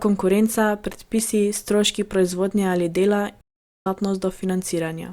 konkurenca, predpisi, stroški proizvodnje ali dela dostopnost do financiranja.